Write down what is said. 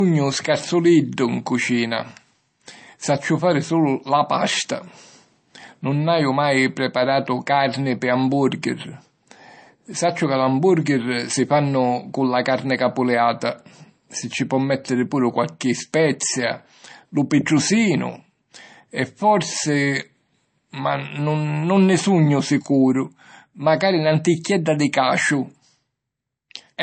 sugnu scarsuliddu 'n cucina. Sacciu fari sulu la pasta. Nun haju mai preparatu carni pi ambùrghiri. Sacciu ca l'ambùrghiri si fannu cu la carni capuliata. Si ci po mèttiri puru qualchi spezia, lu pitrusinu e forsi - ma nun... nun nni sugnu sicuru - macari nanticchiedda di caciu. E